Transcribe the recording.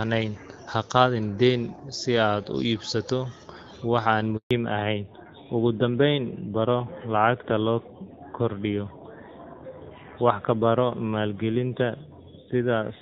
baahnayn. Ha qaadan deyn si aad u iibsato wax aan muhiim ahayn. Ugu dambeyn, baro sida lacagta loo kordhiyo. Wax ka baro maalgelinta, sida